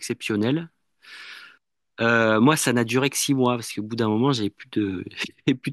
exceptionnel. Euh, moi ça n'a duré que six mois parce qu'au bout d'un moment j'avais plus de j'avais plus